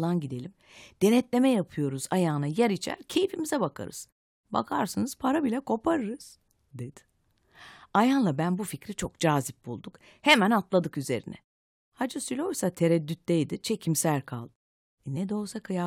falan gidelim. Denetleme yapıyoruz ayağına yer içer, keyfimize bakarız. Bakarsınız para bile koparırız, dedi. Ayhan'la ben bu fikri çok cazip bulduk. Hemen atladık üzerine. Hacı Sülo ise tereddütteydi, çekimser kaldı. E ne de olsa